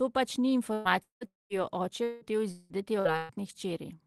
To pač ni informacija, jo oče hotel izvedeti o lastni hčeri.